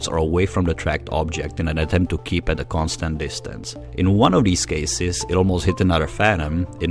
or away from the tracked object in an attempt to keep at a constant distance. In one of these cases, it almost hit another phantom, in